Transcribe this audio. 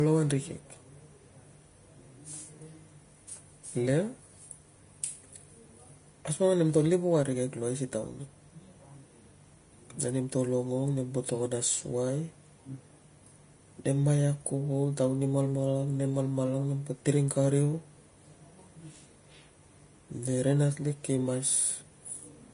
laulauan rikek, nang, asuang a nemto livuk arikek luai si taun ang na nemto longong, nemto togon a suai. Nem maiak kuvul, taun i malmalang, nem malmalang, nempo tiring kariu, ri nat lik ki mas